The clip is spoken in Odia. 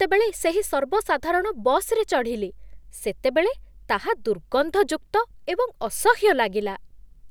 ଯେତେବେଳେ ସେହି ସର୍ବସାଧାରଣ ବସ୍‌ରେ ଚଢ଼ିଲି, ସେତେବେଳେ ତାହା ଦୁର୍ଗନ୍ଧଯୁକ୍ତ ଏବଂ ଅସହ୍ୟ ଲାଗିଲା।